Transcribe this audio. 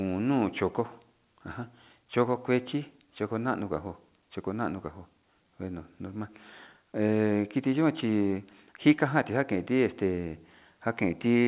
ko'ó no choko ajan choko kuechi choko nano njo choko nga bueno kona kiti yikuan chí njika kandi kuakenti este kuanjenti